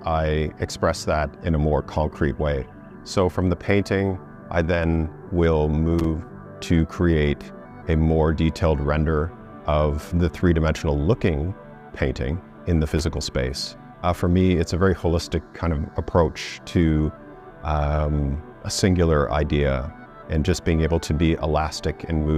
I express that in a more concrete way. So from the painting, I then will move to create a more detailed render of the three-dimensional looking painting in the physical space. Uh, for me, it's a very holistic kind of approach to um, a singular idea and just being able to be elastic and